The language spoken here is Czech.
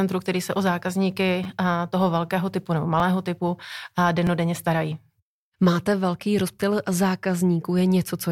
centru, který se o zákazníky eh, toho velkého typu nebo malého typu denodenně starají. Máte velký rozptyl zákazníků, je něco, co